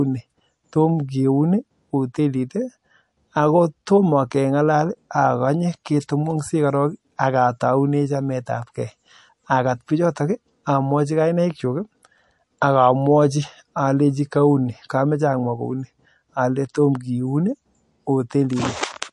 unii tomkiun hotelit nii